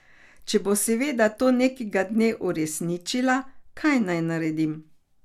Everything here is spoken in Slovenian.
Če bo seveda to nekega dne uresničila, kaj naj naredim?